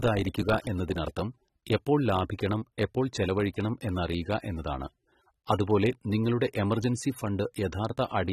നല്ലതായിരിക്കുക എന്നതിനർത്ഥം എപ്പോൾ ലാഭിക്കണം, എപ്പോൾ ചെലവഴിക്കണം എന്നറിയുക എന്നതാണ്, അതുപോലെ നിങ്ങളുടെ എമർജൻസി ഫണ്ട് യഥാർത്ഥ